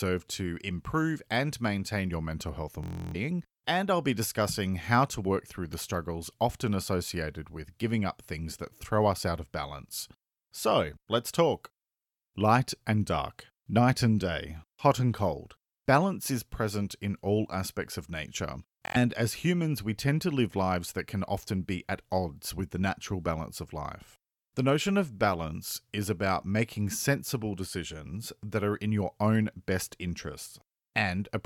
serve to improve and maintain your mental health and well-being, and I'll be discussing how to work through the struggles often associated with giving up things that throw us out of balance. So, let's talk. Light and dark, night and day, hot and cold. Balance is present in all aspects of nature, and as humans, we tend to live lives that can often be at odds with the natural balance of life. The notion of balance is about making sensible decisions that are in your own best interests and